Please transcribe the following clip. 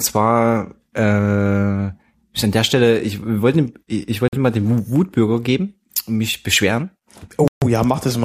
zwar, äh, ich an der Stelle, ich wollte, ich wollte mal den Wutbürger geben mich beschweren, Oh ja, mach das